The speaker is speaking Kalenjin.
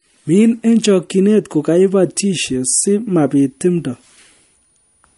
Min eng chokchinet ko kaibatishe si mabit timto